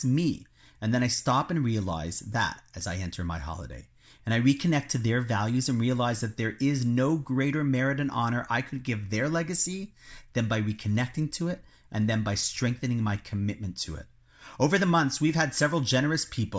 me. And then I stop and realize that as I enter my holiday. And I reconnect to their values and realize that there is no greater merit and honor I could give their legacy than by reconnecting to it and then by strengthening my commitment to it. Over the months, we've had several generous people